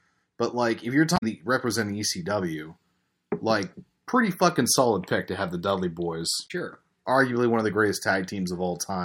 But like, if you're the representing ECW, like pretty fucking solid pick to have the Dudley Boys. Sure. Arguably one of the greatest tag teams of all time